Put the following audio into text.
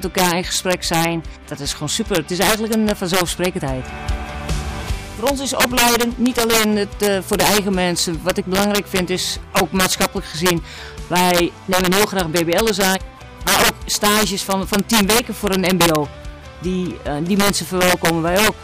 elkaar in gesprek zijn. Dat is gewoon super. Het is eigenlijk een eh, vanzelfsprekendheid. Voor ons is opleiden niet alleen het, eh, voor de eigen mensen. Wat ik belangrijk vind is ook maatschappelijk gezien. Wij nemen heel graag BBL'ers aan. Maar ook stages van, van 10 weken voor een MBO die, eh, die mensen verwelkomen wij ook.